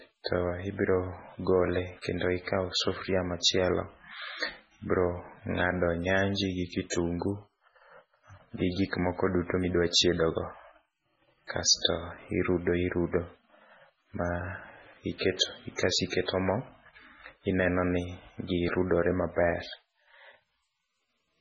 to ibirogole kendo ikao sufria machielo ibiro ng'ado nyanji gi kitungu gi gikmoko tudo midwachiedogo kasto irudo irudo, kasto iketo mo inenoni girudore maber